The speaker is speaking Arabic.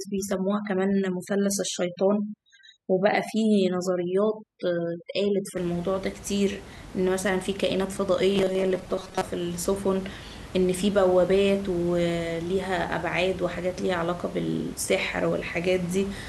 بيسموها كمان مثلث الشيطان وبقى في نظريات آه، اتقالت في الموضوع ده كتير ان مثلا في كائنات فضائية هي اللي بتخطف السفن ان في بوابات وليها ابعاد وحاجات ليها علاقة بالسحر والحاجات دي